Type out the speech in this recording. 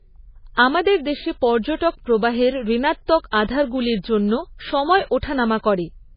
আমাদের দেশে পর্যটক প্রবাহের ঋণাত্বক আধারগুলির জন্য সময় ওঠা নামা করে।